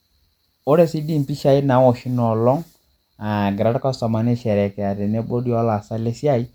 ore mpishai naoshi inaolong